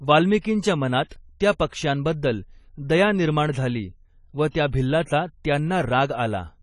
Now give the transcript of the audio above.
वाल्मिकींच्या मनात त्या पक्ष्यांबद्दल दया निर्माण झाली व त्या भिल्लाचा त्यांना राग आला.